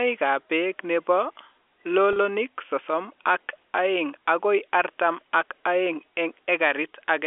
peek nebo lolonik sosom ak aeng' agoi artam ak aeng' eng' ekarit age